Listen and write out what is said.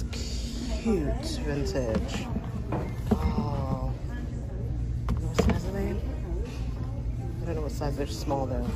cute vintage. Oh, what size are they? I don't know what size, they're small though.